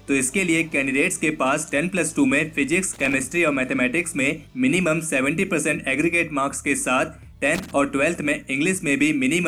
तो इसके लिए कैंडिडेट्स के पास 10 प्लस टू में फिजिक्स केमिस्ट्री और मैथमेटिक्स में मिनिमम 70 परसेंट एग्रीगेट मार्क्स के साथ टेंथ और ट्वेल्थ में इंग्लिश में भी मिनिमम